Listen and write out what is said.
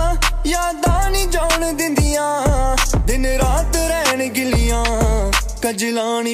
ਕਜਲਾਣੀ